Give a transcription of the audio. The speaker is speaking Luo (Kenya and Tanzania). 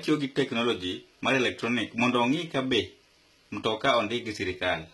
tio gi teknoloji mar elektronik mondo ong'i kabe mtoka ondiki gi sirkal.